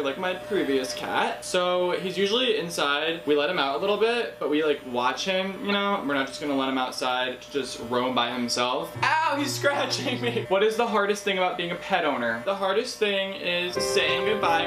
like my previous cat. So he's usually inside. We let him out a little bit, but we like watch him, you know? We're not just gonna let him outside just roam by himself. Ow, he's scratching me. What is the hardest thing about being a pet owner? The hardest thing is saying goodbye